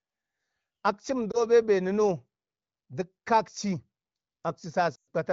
akchumdo bebe nuno dəkkakchi sasəs patan